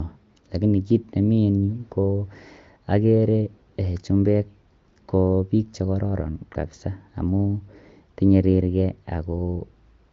lakini kit nemi en Yu ko agere chumbek KO bik chekororon kabisa amun inyirgei ako